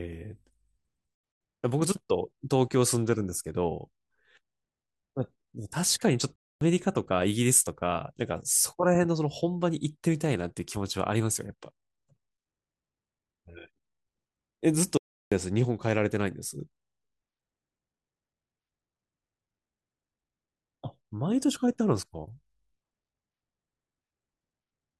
えー僕ずっと東京住んでるんですけど、まあ確かにちょっメリカとかイギリスとか、なんかそこら辺のその本場に行ってみたいなっていう気持ちはありますよ、やっぱ。え、ずっとです。日本帰られてないんです。あ、毎年帰ってあるんですかうん